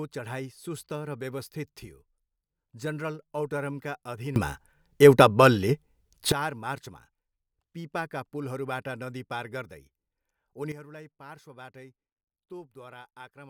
चढाइ सुस्त र व्यवस्थित थियो, जनरल औटरमका अधीनमा एउटा बलले चार मार्चमा पिपाका पुलहरूबाट नदी पार गर्दै उनीहरूलाई पार्श्वबाटै तोपद्वारा आक्रमण